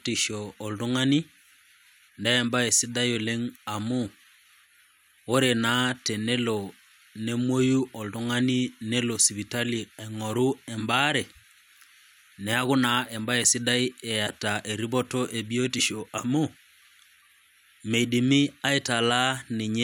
biotisho oltung'ani, naa embae sidai oleng' amu, ore naa tenelo nemwoyu oltung'ani nelo sipitali aing'oru embaare, neaku naa embae sidai eing'oru biotisho amu meidimi aitalaa ninye